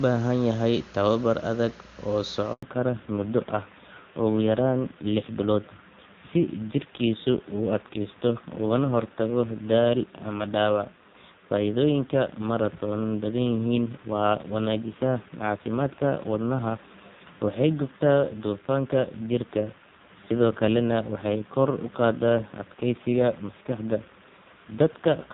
ubahan yahay tartan soconaya modo ogu yaran lix bilod ah si jirkisu uu udakesto, waxee gubtaa kor uqada adkesigu dadka